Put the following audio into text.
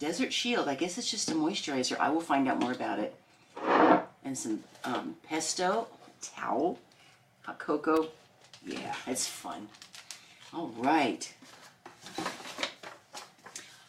Desert Shield. I guess it's just a moisturizer. I will find out more about it. And some um, pesto, towel, hot cocoa. Yeah, it's fun. All right.